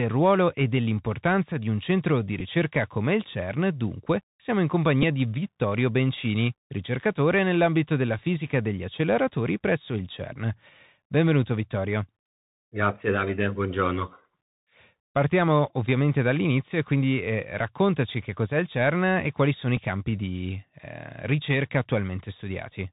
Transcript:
ruolo e dell'importanza di un centro di ricerca come il CERN, dunque, siamo in compagnia di Vittorio Bencini, ricercatore nell'ambito della fisica degli acceleratori presso il CERN. Benvenuto Vittorio. Grazie Davide, buongiorno. Partiamo ovviamente dall'inizio e quindi eh, raccontaci che cos'è il CERN e quali sono i campi di eh, ricerca attualmente studiati.